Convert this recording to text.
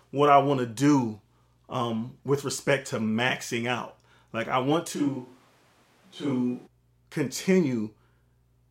what I want to do um, with respect to maxing out. Like I want to to continue